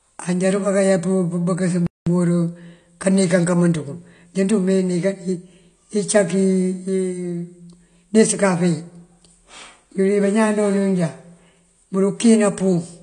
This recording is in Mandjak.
ajá ruka kayá kanjëpës bëwur kaneekan kamënţënţ kun cíţ me ineekan incak iyí nesëkafe yí iyël ibañaan jonun já bunu këyëna pum.